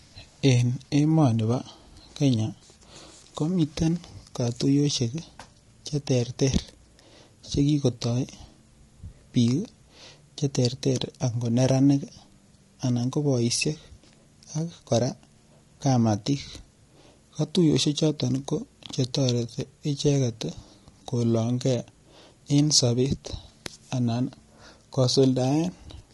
En emoni bo Kenya komiten katuyoshek cheterter chekikotoi biik cheterter akot neranik anan ko boishek ak kora kamatik katuiyoshe choton ko chetoreti icheget kolongei en sobet anan kosuldaen